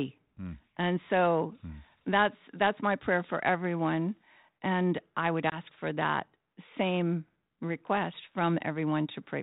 Mm. And so mm. that's that's my prayer for everyone. And I would ask for that same request from everyone to pray